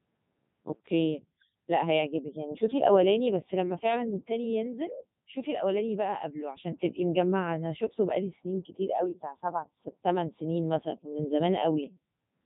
اوكي لا هيعجبك يعني شوفي الاولاني بس لما فعلا التاني ينزل شوفي الاولاني بقى قبله عشان تبقي مجمعه انا شفته بقالي سنين كتير قوي بتاع سبع ست- تمن سنين مثلا من زمان قوي